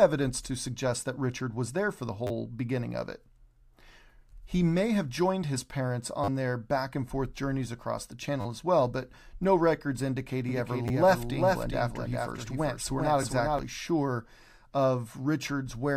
evidence to suggest that Richard was there for the whole beginning of it. He may have joined his parents on their back and forth journeys across the channel as well, but no records indicate he ever left England after he first went, so we're not exactly sure of Richard's